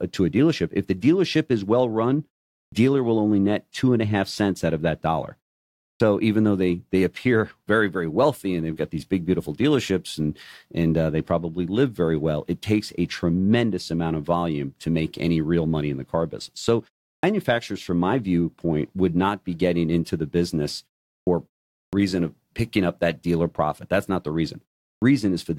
a dealership, if the dealership is well run, the dealer will only net two and a half cents out of that dollar. So even though they they appear very very wealthy and they've got these big beautiful dealerships and and uh, they probably live very well, it takes a tremendous amount of volume to make any real money in the car business. So manufacturers, from my viewpoint, would not be getting into the business for reason of picking up that dealer profit. That's not the reason. The reason is for the